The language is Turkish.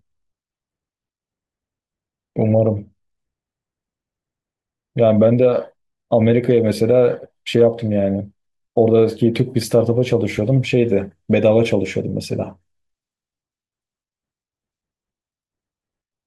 Umarım. Yani ben de Amerika'ya mesela şey yaptım yani. Oradaki Türk bir startup'a çalışıyordum. Şeydi. Bedava çalışıyordum mesela.